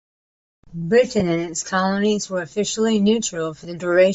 Britain and its colonies were officially neutral for the duration